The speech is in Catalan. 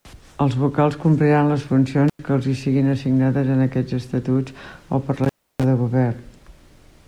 Els vocals compliran les funcions que els hi siguin assignades en aquests Estatuts o per de Govern.